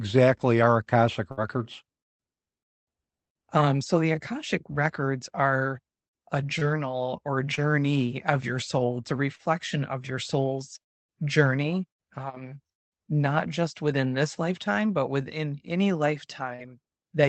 exactly are Akashic Records? Um, so, the Akashic Records are a journal or journey of your soul. It's a reflection of your soul's journey, um, not just within this lifetime, but within any lifetime that